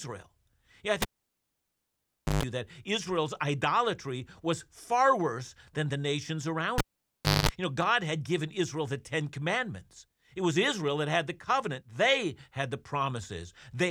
Israel. Yeah, I think that Israel's idolatry was far worse than the nations around You know, God had given Israel the Ten Commandments. It was Israel that had the covenant. They had the promises. They